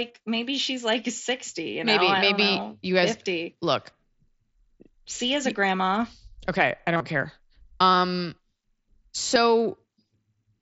maybe she's like 60. You know? Maybe I maybe know. you guys 50. Look, see as a grandma. Okay, I don't care. Um, so